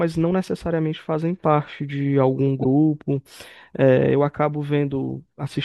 mas não necessariamente fazem parte de algum grupo. Eh, eu acabo vendo, assistindo